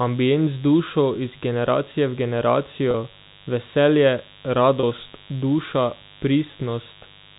Ambient z dušo, iz generacije v generacijo, veselje, radost, duša, pristnost,